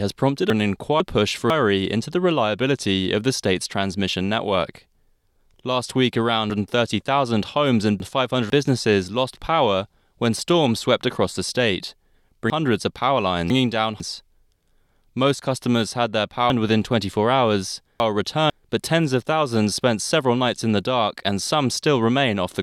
has prompted a push for an inquiry into the reliability of the state's transmission network. Last week, around 530,000 homes and businesses lost power when storms swept across the state, bringing down hundreds of power lines. Most customers had their power returned within 24 hours, but tens of thousands spent several nights in the dark and some still remain off the